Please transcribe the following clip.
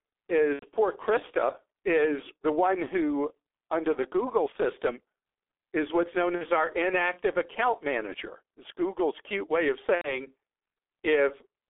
is poor Krista is the one who, under the Google system, is what's known as our inactive account manager. It's Google's cute way of saying if